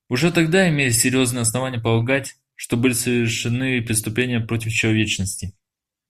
Уже тогда имелись серьезные основания полагать, что были совершены преступления против человечности.